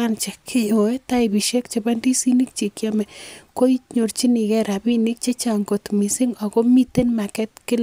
chekiyoe taipisiek chebo ndisinik chekiome ko inyorchigee rapinik chechang missing ako miten market kila